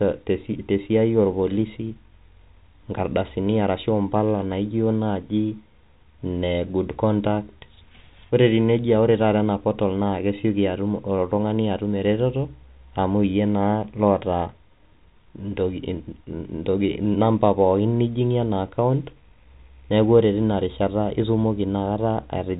tesiai orpolisi, nkardasini arashu impala naijo naaji ine good conduct. Ore etiu nejia ore taata ena portal na kesioki atum oltung'ani atum ereteto, amu yie naa loota inamba pookin nijing'ie ena akaunt, neeku ore tinarishata, itumoki inakata atijing'a